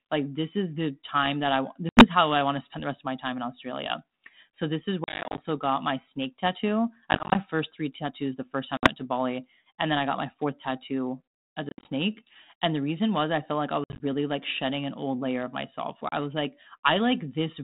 Like this is the time that I, this is how I want to spend the rest of my time in Australia. So this is where I also got my snake tattoo. I got my first three tattoos the first time to Bali, and then I got my fourth tattoo as a snake. And the reason was I felt like I was really like shedding an old layer of myself where I was like, I like this